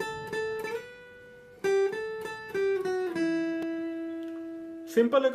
simple है